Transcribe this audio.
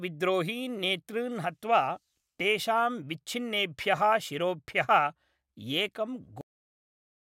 विद्रोहीन् नेतृन् हत्वा तेषां विच्छिन्नेभ्यः शिरोभ्यः एकं निरमात्।